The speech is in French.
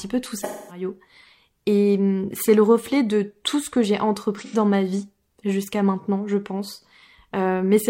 petit peu tout chariot. Et hum, c'est le reflet de tout ce que j'ai entrepris dans ma vie jusqu'à maintenant, je pense. Euh, mais c'est